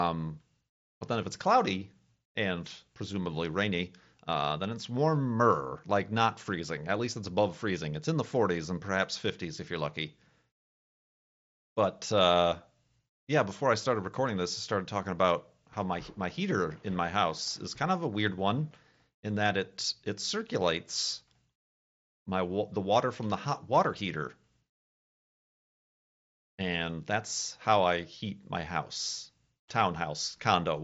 Um, but then if it's cloudy and presumably rainy, uh, then it's warmer, like not freezing. At least it's above freezing. It's in the 40s and perhaps 50s if you're lucky. But uh, yeah, before I started recording this, I started talking about how my my heater in my house is kind of a weird one in that it it circulates my the water from the hot water heater and that's how I heat my house, townhouse, condo,